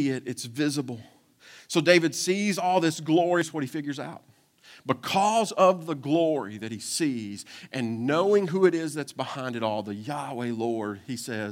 it, it's visible. So David sees all this glory here's what he figures out. Because of the glory that he sees and knowing who it is that's behind it all, the Yahweh Lord, he says,